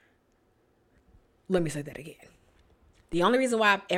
Let me say that again. The only reason why I've ever